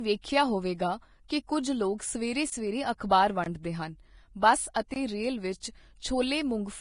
ਵੇਖਿਆ ਹੋਵੇਗਾ ਕਿ ਕੁਝ ਲੋਕ ਸਵੇਰੇ ਸਵੇਰੇ ਅਖਬਾਰਾਂ ਵੰਡਦੇ ਹਨ ਬੱਸ ਅਤੇ ਰੇਲ ਵਿੱਚ ਛੋਲੇ ਮੂੰਗਫਲੀ